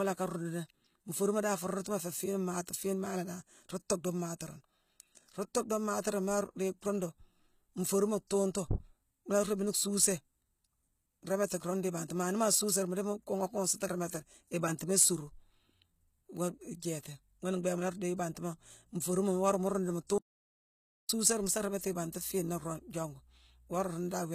lacka ruunduni. Nfooruma dan fuu ruunduma féé fiine mmaati. Fiine maalé dan-ruu tuuckdu mmaati ruune. Ruu tuuckdu maati ruune mu la ruu-dééye ruundu nfooruma thuuntu, mu la réémini suuséé, rééméti ruundu ibanti. Maa nii ma suusé rii, mu dii mu koogho koogho suutu rééméti ri, ibantima issuru, iwoo jééti. Ghuna mbhééké mu la déye ibantima nfoorima worama mu ruunduni mu tuuntu, suusé ri mu sa réémati ibanti fiina ruun-jongu. Wora ruue dan